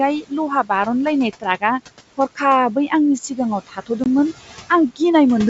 लहा बारनलायनाय ट्राकआ हरखाबै आंनि सिगाङाव थाद'दोंमोन, आं गिनाय